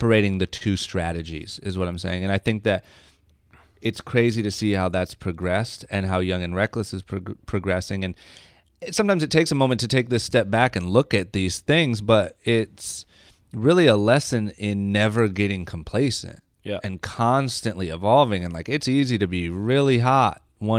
separating the two strategies, is what I'm saying. And I think that it's crazy to see how that's progressed and how Young and Reckless is prog- progressing. And sometimes it takes a moment to take this step back and look at these things, but it's really a lesson in never getting complacent yeah. and constantly evolving. And like, it's easy to be really hot one